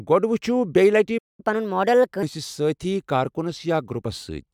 گۄڈٕ ؤچھِو بیٚیہِ لٹہِ پنُن ماڈل کٲنٛسہِ سٲتھی کارکُنَس یا گروپَس سۭتۍ۔